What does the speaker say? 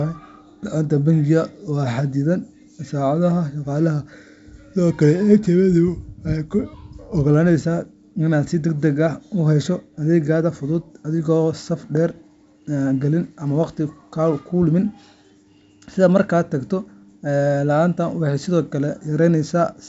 tahay laanta bangiga oo xadidan saacadaha shaqada. Sidoo kale, ATM-yadu waxay kuu oggolaanayaan inaad si degdeg ah u hesho adeegyada fudud adigoon saf u galin ama waqti ku lumin sida markaad tagto laanta. Waxay sidoo kale yareeyaan